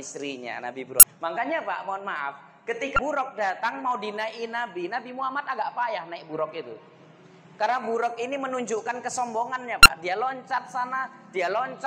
istrinya Nabi Ibrahim. Makanya Pak, mohon maaf, ketika buruk datang mau dinaikin Nabi, Nabi Muhammad agak payah naik buruk itu. Karena buruk ini menunjukkan kesombongannya Pak. Dia loncat sana, dia loncat